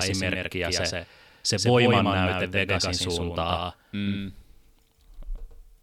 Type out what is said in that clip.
esimerkki ja se, se voimannäyte Vegasin suuntaan. Mm